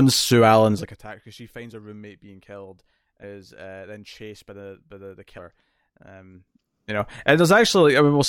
once Sue Allen's like attacked because she finds her roommate being killed and is uh, then chased by the by the, the killer. Um, you know, and there's actually I mean we'll